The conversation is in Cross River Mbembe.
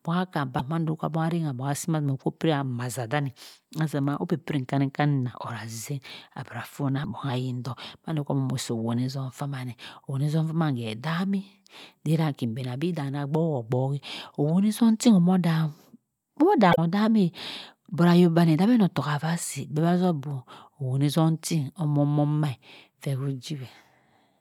bong akha bah mando abong arengha asi mando bong asi amah aza danni mazima opiri nkuni kha annah or azien abra fonah bong ayin dohk mando si owoni zum faman eh owoni zam famah khe edami irah nki banah bi iddah anah gbo gbo wi owoni zumting on h dahum omoh daho dame but ayok banney beh any ottoh hava si beh mah zoh boh owoni zum tin omoh momah khe ho jiweh